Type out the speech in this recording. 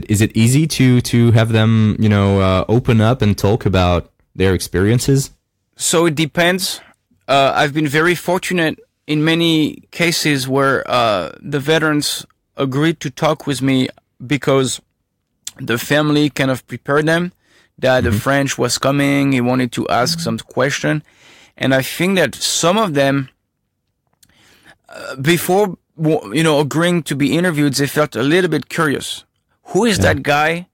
is it easy to to have them you know uh, open up and talk about their experiences? So it depends. Uh, I've been very fortunate in many cases where uh, the veterans agreed to talk with me because the family kind of prepared them that mm-hmm. the French was coming. He wanted to ask some question, and I think that some of them uh, before you know, agreeing to be interviewed, they felt a little bit curious. Who is yeah. that guy